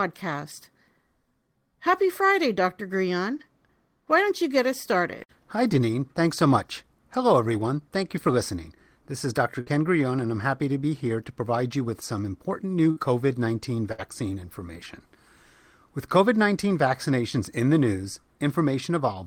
podcast. Happy Friday, Dr. Grullon. Why don't you get us started? Hi, Deneen. Thanks so much. Hello, everyone. Thank you for listening. This is Dr. Ken Grullon, and I'm happy to be here to provide you with some important new COVID 19 vaccine information. With COVID 19 vaccinations in the news, information evolving,